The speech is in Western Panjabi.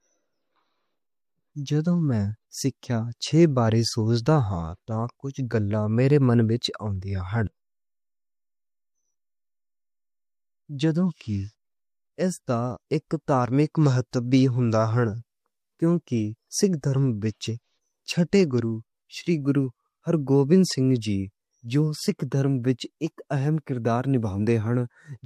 جدوں میں چھے بارے سوچدا ہاں تاں کچھ گلاں میرے من وچ آندیاں ہن۔ جدوں کہ اس دا ایک دھارمک مہتواں وی ہندا اے۔ کیونکہ سکھ دھرم وچ چھٹے گرو شری گرو ہرگوبند سنگھ جی جو سکھ دھرم وچ اک اہم کردار نبھاؤندے ہن۔